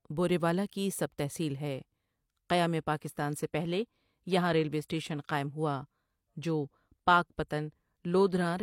بوریوالہ کی سب تحصیل ہے قیامِ پاکستان سے پہلے یہاں ریلوے سٹیشن قائم ہوا، جو پاکپتن لودھراں